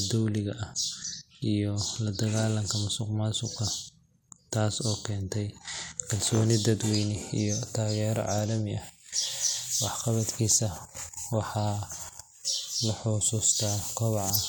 dowliga ah iyo la dagaalanka musuqmaasuqa taas oo keentay kalsooni dadweyne iyo taageero caalami ah. Waxqabadkiisa waxaa lagu xasuustaa kobaca